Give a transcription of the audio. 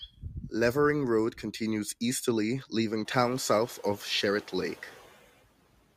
Levering Road continues easterly leaving town south of Sherett Lake.